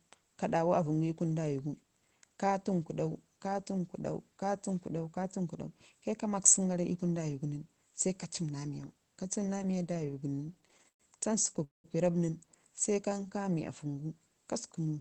ka ɗawi aavən gu ii kunu dawigu ka tənkuɗau, ka tən kuɗau ka tən kudau kaika maskən gara ii kunu dawi du nən sai ka ciim naa miyau ka ciim na miya dawo gu nən, sukawa lauyu razab nən sai kan ka rəbai miya